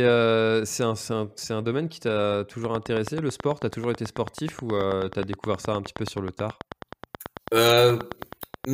euh, c'est un, domaine qui t'a toujours intéressé, le sport T'as toujours été sportif ou euh, t'as découvert ça un petit peu sur le tard